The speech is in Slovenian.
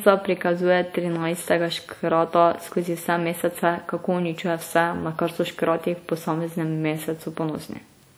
prikazuje trinajstega škrata skozi vse mesece, kako uničuje vse, na kar so škrati v posameznem mesecu ponosni.